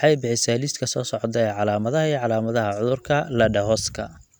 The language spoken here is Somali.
waxay bixisaa liiska soo socda ee calaamadaha iyo calaamadaha cudurka Ledderhoska